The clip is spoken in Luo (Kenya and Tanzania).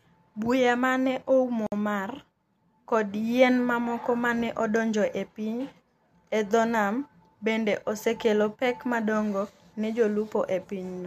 buya ma ne oumo mar , kod yien mamoko ma ne odonjo e pi, e dho nam, bende osekelo pek madongo ne jolupo e pinyno.